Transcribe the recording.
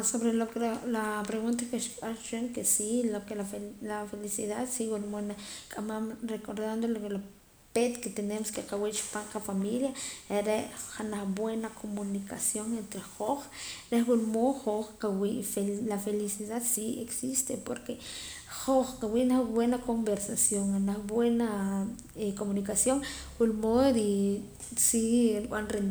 sobre lo ke re' la pregunta ke xkiq'ar cha wehchin ke si la ke la la felicidad si wulmood nak'amam recordando la wula peet ke tenemos ke qawii' chipaam qafamilia are' janaj buena comunicación entre hoj reh wulmood hoj qawii' fel la felicidad si existe porque hoj qawii' naj buena conversación naj buena e comunicación wulmood ree si rib'an rendir